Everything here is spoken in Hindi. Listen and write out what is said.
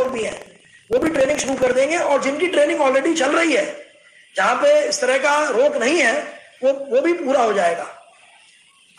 लोग भी हैं वो भी ट्रेनिंग शुरू कर देंगे और जिनकी ट्रेनिंग ऑलरेडी चल रही है जहाँ पे इस तरह का रोक नहीं है वो वो भी पूरा हो जाएगा